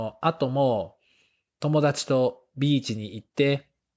の後も友達とビーチに行って